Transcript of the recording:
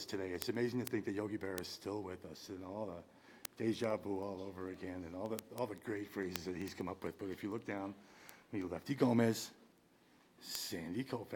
today. It's amazing to think that Yogi Berra is still with us and all the deja vu all over again and all the, all the great phrases that he's come up with. But if you look down, he have Lefty Gomez, Sandy Koufax,